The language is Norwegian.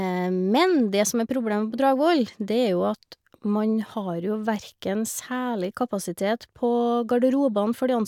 Men det som er problemet på Dragvoll, det er jo at man har jo verken særlig kapasitet på garderobene for de